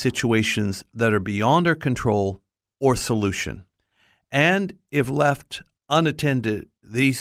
situations that are beyond our control or solution. And if left unattended, these